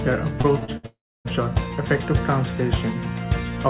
your approach ensure effective translation